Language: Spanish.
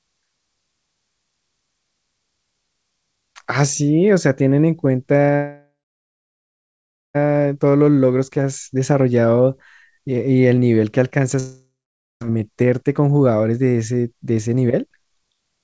Ah, sí, o sea, tienen en cuenta todos los logros que has desarrollado y, y el nivel que alcanzas meterte con jugadores de ese, de ese nivel.